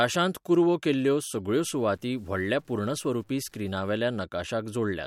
नकाशांत कुरवो केल्ल्यो सगळ्यो सुवाती व्हडल्या पूर्णस्वरुपी स्क्रीनावेल्या नकाशाक जोडल्यात.